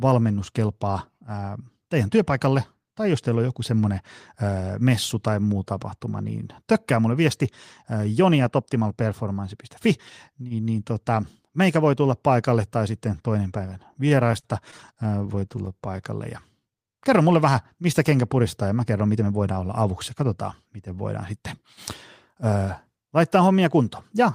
kelpaa äh, teidän työpaikalle, tai jos teillä on joku semmoinen äh, messu tai muu tapahtuma, niin tökkää mulle viesti joniatoptimalperformance.fi, niin, niin tota, meikä voi tulla paikalle tai sitten toinen päivän vieraista voi tulla paikalle ja kerro mulle vähän, mistä kenkä puristaa ja mä kerron, miten me voidaan olla avuksi ja katsotaan, miten voidaan sitten laittaa hommia kuntoon. Ja